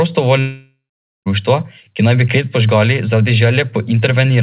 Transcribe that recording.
prostovoljnega društva, ki naj bi klet požgali zaradi želje po interveniranju.